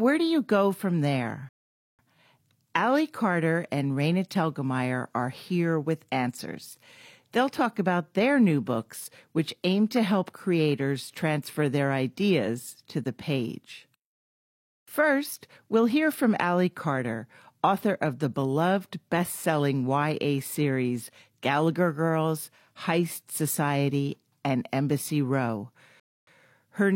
where do you go from there? Ally Carter and Raina Telgemeier are here with answers. They'll talk about their new books, which aim to help creators transfer their ideas to the page. First, we'll hear from Ally Carter, author of the beloved best selling YA series Gallagher Girls, Heist Society, and Embassy Row. Her